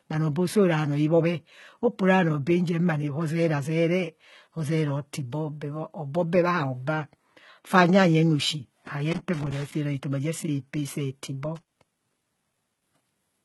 bhanoo bho sora bhanoo ibhobhe, opora bhanoo bhen nen ma ni hozere azeree, horere otibho hobho bee aoba fa nyanyehoshi haye nta gwa ra shi, so na etoma je saa pee se tibho.